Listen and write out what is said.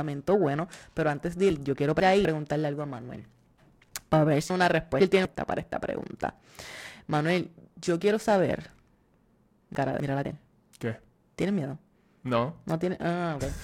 fundamento bueno, pero antes de ir ahí, yo quiero preguntarle algo a Manuel, para ver si él tiene una respuesta para esta pregunta. Manuel, yo quiero saber, mira la cara de él. ¿Qué? Tiene miedo? No. No tiene. Ah, ok.